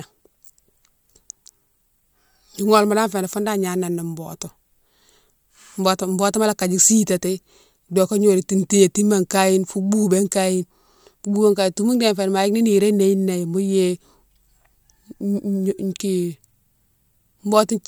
gholma dane fénan foune dane ya noné botou, botou, botouma lé ikane sitati doké gnodiou tou tignétima kayine fou boubé kayine fou boubé kayine, toumou déne fénan ma yike ni niroma néghine né mo yéye botou